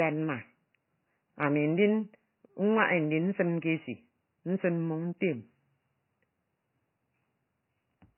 mma, amu ndin nwanha e nsin ke esi, nsin mmoñ